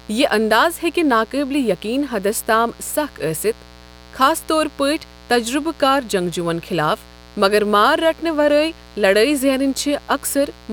یہِ اَنداز ہیکہِ ناقٲبلِہ یٔقیٖن حدس تام سَکھ ٲسِتھ، خاص طور پٲٹھی تجرُبہٕ کار جَنٛگجوٗوَن خٕلاف مگر مار رٹنہٕ ورٲیۍ لڑٲیۍ زینٕنۍ چھُ اکثر